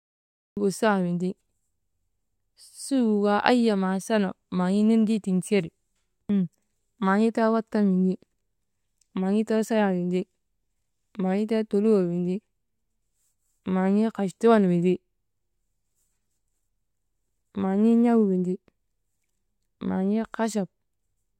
wusaa windi, suugu kaa ayi ma sana, maan̰ii n̰endii tiŋseri, maan̰ii too wattan indi maan̰ii too sayaa windi, maan̰ii too toluwoo, windi, maan̰ii too kastuwan windi, maan̰ii n̰awuu windi, maan̰ii hachap